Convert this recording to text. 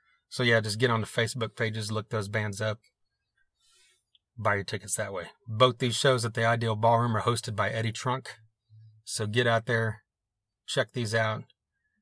So yeah, just get on the Facebook pages, look those bands up, buy your tickets that way. Both these shows at the Ideal Ballroom are hosted by Eddie Trunk. So get out there, check these out.